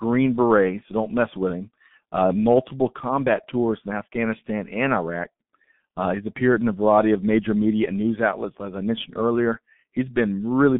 Green Beret, so don't mess with him uh, multiple combat tours in Afghanistan and Iraq. Uh, he's appeared in a variety of major media and news outlets, as I mentioned earlier. He's been really